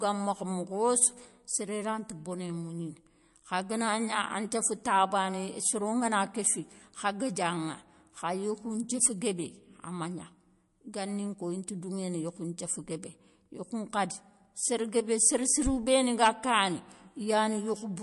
gan makhe mokho sou, séré rante boné mougnine. Kha ga na nia an thiéfe ta bané soron ga na kéfi, kha gadianŋa. Kha yékhou nthiéfe guébé a mania. Ganinko i nte douŋéne yékhoun thiéfe guébé. Yékhou nkhadi sére guébé sére sirou bé ni ga kané, i yane yékhou